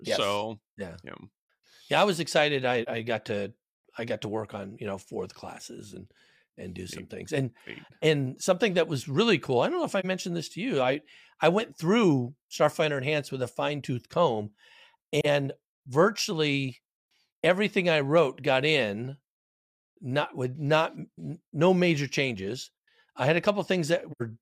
Yes. So yeah. yeah, yeah. I was excited. I I got to I got to work on you know fourth classes and and do some Eight. things and Eight. and something that was really cool. I don't know if I mentioned this to you. I I went through Starfinder Enhanced with a fine tooth comb, and virtually everything I wrote got in, not with not no major changes. I had a couple things that were